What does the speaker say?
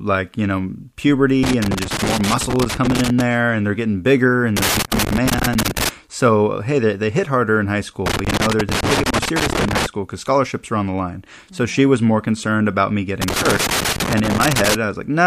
like, you know, puberty and just more muscle is coming in there and they're getting bigger and they're becoming a man. And so, hey, they, they hit harder in high school. You know, they take it more seriously in high school because scholarships are on the line. So mm-hmm. she was more concerned about me getting hurt. And in my head, I was like, no,